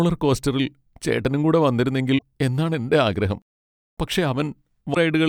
റോളർകോസ്റ്ററിൽ ചേട്ടനും കൂടെ വന്നിരുന്നെങ്കിൽ എന്നാണ് എന്റെ ആഗ്രഹം. പക്ഷേ അവൻ റൈഡുകളിലാ